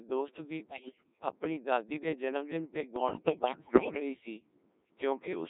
ਦੋਸਤ ਦੀ ਧੀ ਆਪਣੀ ਦਾਦੀ ਦੇ ਜਨਮ ਦਿਨ 'ਤੇ ਗਾਉਣ ਤੋਂ ਬਾਅਦ ਰੋ ਰਹੀ ਸੀ ਕਿਉਂਕਿ ਉਸ